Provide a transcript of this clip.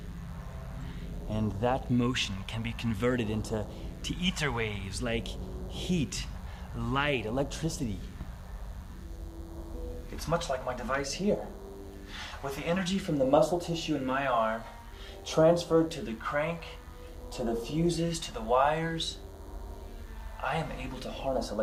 And that motion can be converted into to ether waves like heat, light, electricity. It's much like my device here. With the energy from the muscle tissue in my arm transferred to the crank, to the fuses, to the wires, I am able to harness